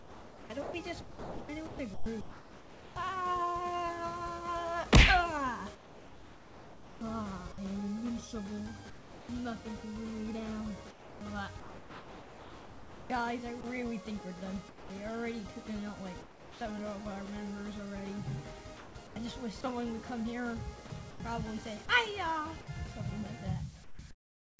don't we just all find him in the group? Ah! Ah! Ah, I am invincible. Nothing can bring me down. Ah ah, ah, ah, ah, Guys, I really think we're done for. We already took out like seven of our members already. I just wish someone would come here probably say, Hiya!